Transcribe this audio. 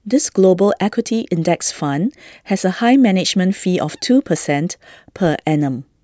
this global equity index fund has A high management fee of two percent per annum